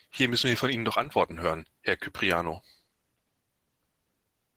Hier müssen wir von Ihnen doch Antworten hören, Herr Kyprianou!